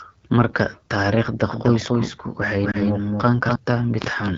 Markaa, taariikhda qoysku waxay u muuqan kartaa mid xun.